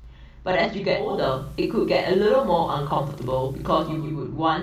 but as you get older it could get a little more uncomfortable because you would want